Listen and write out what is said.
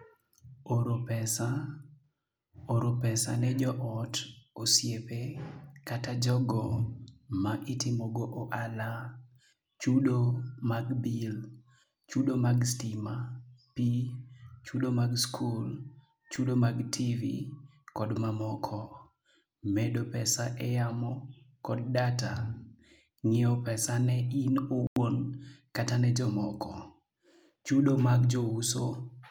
Oro pesa, oro pesa ne jo ot, osiepe, kata jogo ma itimogo ohala, chudo mag bill, chudo mag stima, pi, chudo mag skul, chudo mag TV, kod mamoko. Medo pesa e yamo kod data, ng'iewo pesa ne in owuon kata ne jomoko. Chudo mag jouso